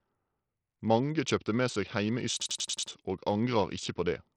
Mange kjøpte med seg heimeysta og angrar ikkje på det.